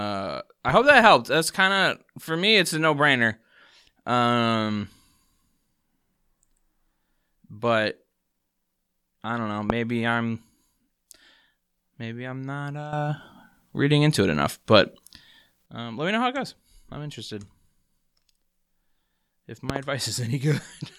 Uh, I hope that helped. That's kind of for me. It's a no brainer. Um, but I don't know. Maybe I'm. Maybe I'm not uh reading into it enough. But um, let me know how it goes. I'm interested. If my advice is any good.